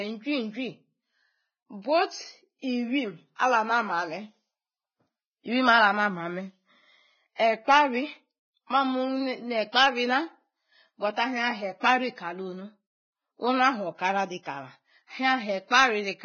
juin jui both iwim ala ma ma me, iwim alami, ana me ekpari, ma ming ne ekpari na. But akingia he ekpari ka lonu aha no nu me anuya. Ahun a he ekpari